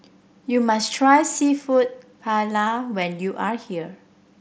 you must try seafood Paella when you are here